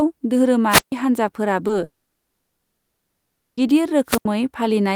दोहोरोमारि हानजाफोराबो गिदिर रोखोमै फालिनाय